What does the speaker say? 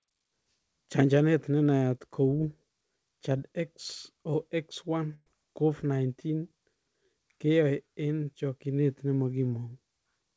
Chanjanet nenayat kouChAdxOx1nCoV-19-keyoe eng chokyinet nemokimogu.